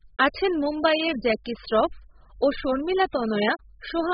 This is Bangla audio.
আছেন মুম্বইয়ের জ্যাকি শ্রফ, ও শর্মিলা তনয়া সোহা